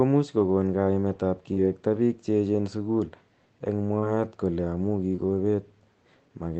komuch kokon kaimet ab kiwekta bik cheechen sukul eng mwaet kele amu kikobet maket